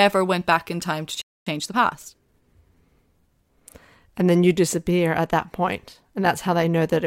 never went back in time to change the past. And then you disappear at that point. And that's how they know that